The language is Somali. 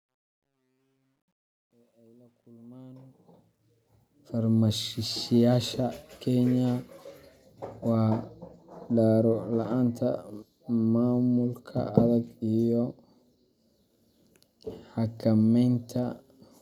weyn ee ay la kulmaan farmashiyaasha Kenya waa daro la’aanta maamulka adag iyo xakamaynta